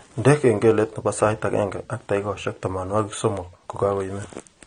Indene kengelet nebo sait agenge ak takikaishek tamanwogik somok ngokaimen